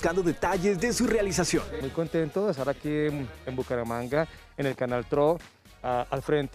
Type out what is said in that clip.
buscando detalles de su realización. Muy contento de estar aquí en Bucaramanga, en el Canal Tro, al frente